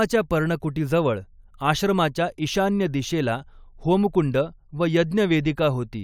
पर्णकुटीजवळ आश्रमाच्या ईशान्य दिशेला होमकुंड व यज्ञवेदिका होती.